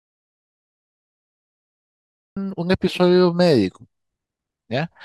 un- un episodio médico. ¿ya?